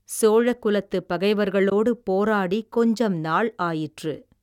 சோழ குலத்துப் பகைவர்களோடு போராடிக் கொஞ்சம் நாள் ஆயிற்று.